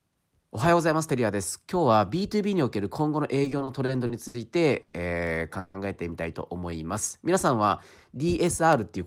おはようございます。テリアです。今日は B2B における今後の営業のトレンドについて、えー、考えてみたいと思います。皆さんは DSR っていう